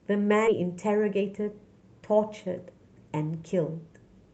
the man be interrogated tortured and killed